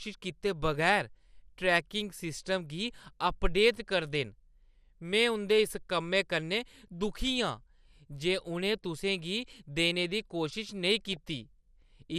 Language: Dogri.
कीते बगैर ट्रैकिंग सिस्टम गी अपडेट करदे न। में उंʼदे इस कम्मै कन्नै दुखी आं जे उʼनें तुसें गी देने दी कोशश नेईं कीती,